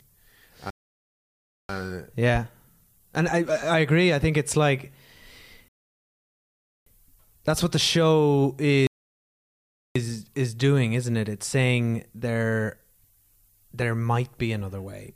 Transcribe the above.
Uh, yeah, and I I agree. I think it's like that's what the show is is doing, isn't it? It's saying they're there might be another way,